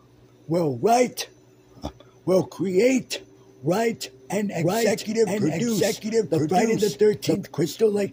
will write, will create, write, and executive produce the Friday the 13th Crystal Lake